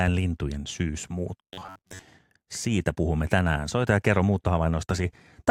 lintujen syysmuuttoa. Siitä puhumme tänään. Soita ja kerro muuttohavainnoistasi